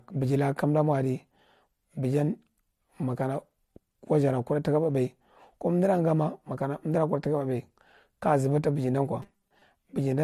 biji la kamda mwa ada, bajan makana wastha ra kaɗa taka ɓaɓai, ko amdara nga ma, makana amdara kuɗa ɓaɓai, kaya zuba ta baji ndan kwa, baji